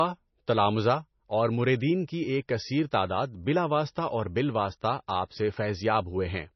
تلامذہ اور مریدین کی ایک کثیر تعداد بلا واسطہ اور بالواسطہ آپ سے فیض یاب ہوئے ہیں۔